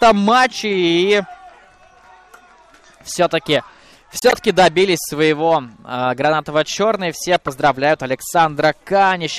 матче и все-таки... Все-таки добились своего э, а, гранатово-черный. Все поздравляют Александра Канищева,